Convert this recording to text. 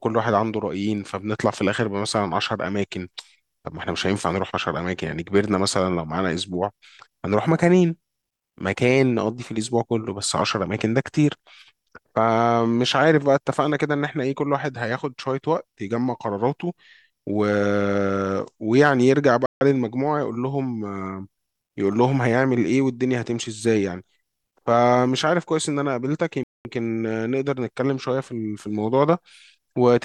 وكل واحد عنده رأيين فبنطلع في الآخر بمثلا 10 أماكن طب ما احنا مش هينفع نروح 10 أماكن يعني كبرنا مثلا لو معانا أسبوع هنروح مكانين مكان نقضي في الأسبوع كله بس 10 أماكن ده كتير فمش عارف بقى اتفقنا كده ان احنا ايه كل واحد هياخد شوية وقت يجمع قراراته و... ويعني يرجع بقى للمجموعة يقول لهم يقول لهم هيعمل ايه والدنيا هتمشي ازاي يعني فمش عارف كويس ان انا قابلتك يمكن نقدر نتكلم شوية في ال- في الموضوع ده وتديني